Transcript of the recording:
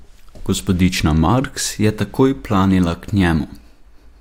Gospodična Marks je takoj planila k njemu.